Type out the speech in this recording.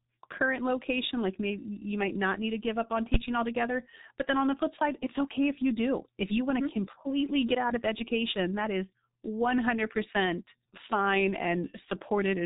current location like maybe you might not need to give up on teaching altogether but then on the flip side it's okay if you do if you want to mm-hmm. completely get out of education that is 100% fine and supported,